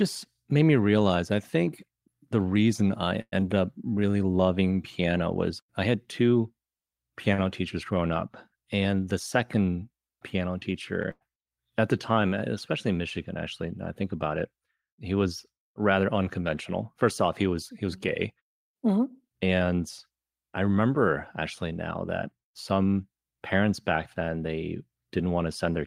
just made me realize, I think the reason I ended up really loving piano was I had two piano teachers growing up. And the second piano teacher at the time, especially in Michigan, actually, now I think about it, he was rather unconventional. First off, he was he was gay. Mm-hmm. And I remember actually now that some parents back then they didn't want to send their